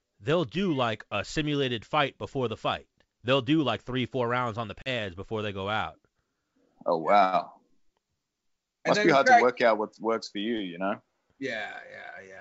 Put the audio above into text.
they'll do like a simulated fight before the fight. They'll do like three, four rounds on the pads before they go out. Oh wow! Must be hard to work out what works for you, you know. Yeah, yeah, yeah.